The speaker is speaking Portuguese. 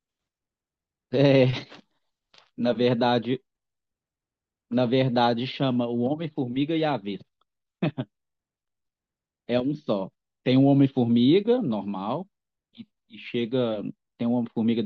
É, na verdade, na verdade chama O Homem-Formiga e a Vespa. É um só. Tem um Homem-Formiga, normal, e, e chega. Tem um Homem-Formiga